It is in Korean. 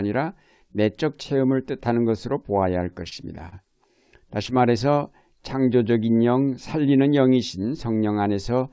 아니라 내적 체험을 뜻하는 것으로 보아야 할 것입니다. 다시 말해서 창조적인 영, 살리는 영이신 성령 안에서